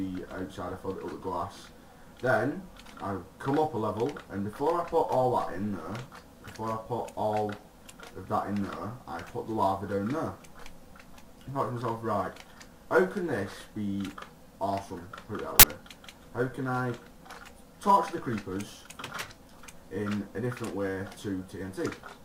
the outside I filled it up with glass. Then I've come up a level, and before I put all that in there, before I put all of that in there, I put the lava down there. I thought to myself, right, how can this be awesome, put it that way? How can I torch the creepers in a different way to TNT?